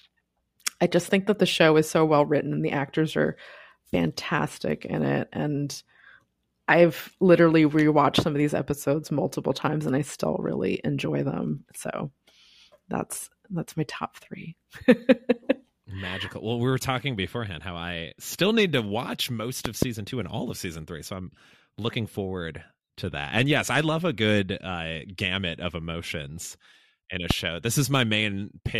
I just think that the show is so well written and the actors are fantastic in it. And I've literally rewatched some of these episodes multiple times and I still really enjoy them. So that's that's my top three. magical well we were talking beforehand how i still need to watch most of season two and all of season three so i'm looking forward to that and yes i love a good uh, gamut of emotions in a show this is my main